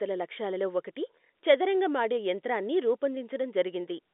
లక్ష్యాలలో ఒకటి చదరంగం ఆడే యంత్రాన్ని రూపొందించడం జరిగింది.